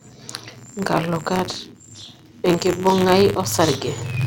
Nkalukat(enkibungai osarge)